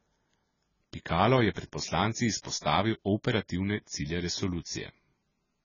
Pikalo je pred poslanci izpostavil operativne cilje resolucije.